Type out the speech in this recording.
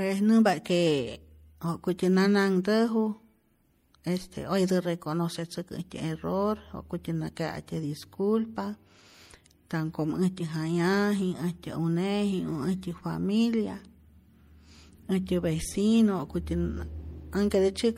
Pues nämpa't que wa'kutyä na nanhtäju este oyetä reconocetzäkä äjtyä error, ja'kutyä na ke'tyäj disculpa, tan como äjtyä jayaji'nh äjtyä uneji'nh o äjtyä familia, äjtyä vecino ja'kutyä, anhketä tzyäjkayaj